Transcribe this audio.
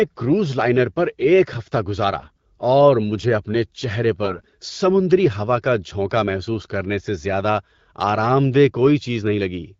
Cruise liner پر ایک ہفتہ گزارا، اور مجھے اپنے چہرے پر سمندری ہوا کا جھونکا محسوس کرنے سے زیادہ آرام دہ کوئی چیز نہیں لگی۔